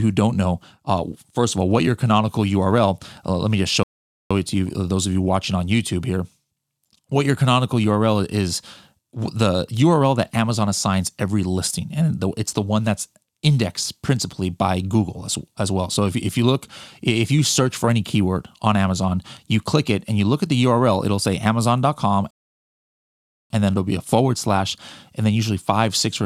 who don't know, uh, first of all, what your canonical URL? Uh, let me just show it to you. Those of you watching on YouTube here, what your canonical URL is the URL that Amazon assigns every listing, and it's the one that's indexed principally by Google as, as well. So if, if you look, if you search for any keyword on Amazon, you click it and you look at the URL, it'll say amazon.com, and then there'll be a forward slash, and then usually five, six, or